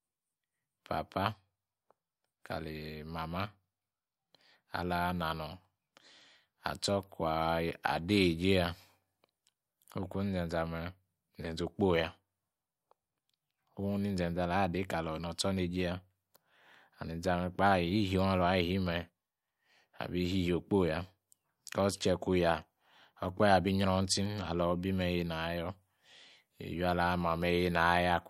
papa kali mama, aloor inanong achoor kun aa' adoor eijei yaa, fuku minzeze ame inzeze okpoyi ya. Wun mi nzeze alao dei kaloor noor tchoor neijeiya. An iza me' kpa, ishiong alung abi shi me abi shishi okpahe caus kiye kuun yaa, okpahe abi nyankrisi aloor bi me yei naa yoor. iwii aloor ma me; yeiyi haa ayoor akun?